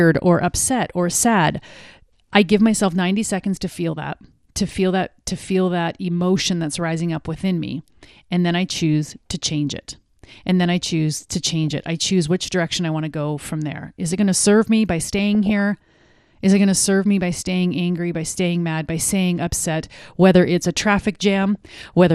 or upset or sad, I give myself 90 seconds to feel that, to feel that, to feel that emotion that's rising up within me. And then I choose to change it and then I choose to change it. I choose which direction I want to go from there. Is it going to serve me by staying here? Is it going to serve me by staying angry, by staying mad, by staying upset, whether it's a traffic jam, whether